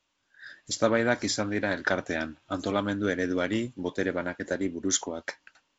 Eztabaidak izan dira Elkartean, antolamendu ereduari, botere banaketari buruzkoak.